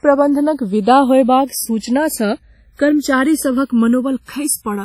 प्रबन्धनक विदा होयबाक सूचनासँ कर्मचारीसभक मनोबल खसि पड़ल।